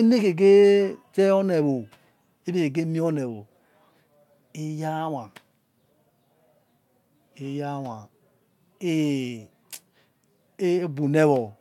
emekhegezoni ewo eyama eyana ebonewo